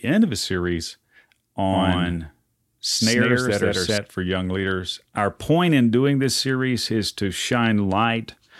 end of a series, on snares that are set for young leaders. Our point in doing this series is to shine light